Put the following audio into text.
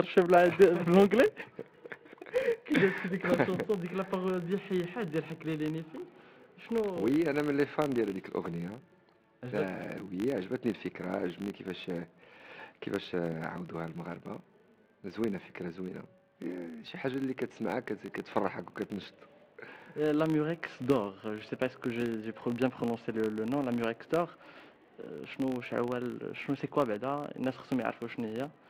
بالانكلي كي جاتك ديك لا شونسون ديك لا باغودي حيحه ديال الحكري اللي فيه شنو وي انا من لي فان ديال هذيك الاغنيه آه، وي عجبتني الفكره عجبني كيفاش كيفاش عاودوها المغاربه زوينه فكره زوينه إيه، شي حاجه اللي كتسمعها كتفرحك وكتنشط إيه، لا Murex دور جو سي با اسكو جي j'ai bien prononcé le, le nom, la Murex d'Or, إيه، شنو شعوال شنو سي كوا بعدا الناس خصهم يعرفوا شنو هي